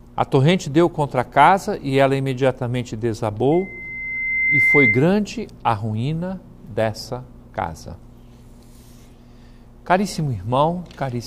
A torrente deu contra a casa e ela imediatamente desabou, e foi grande a ruína dessa casa. Caríssimo irmão, caríssima